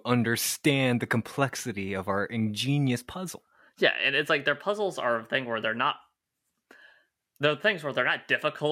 understand the complexity of our ingenious puzzle. Yeah, and it's like their puzzles are a thing where they're not the things where they're not difficult